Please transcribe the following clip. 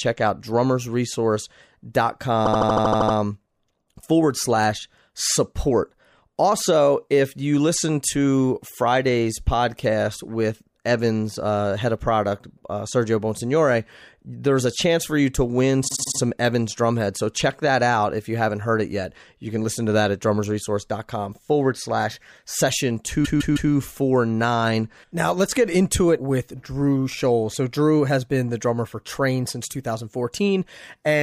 check out drummersresource.com forward slash support. Also, if you listen to Friday's podcast with Evans, uh, head of product, uh, Sergio Bonsignore, there's a chance for you to win some Evans drumhead. So check that out if you haven't heard it yet. You can listen to that at drummersresource.com forward slash session 249. Now let's get into it with Drew Shoals. So Drew has been the drummer for Train since 2014,